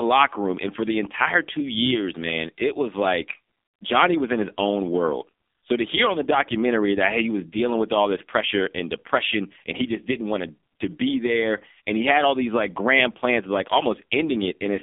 locker room and for the entire 2 years man it was like Johnny was in his own world so to hear on the documentary that he was dealing with all this pressure and depression and he just didn't want to to be there and he had all these like grand plans of like almost ending it in his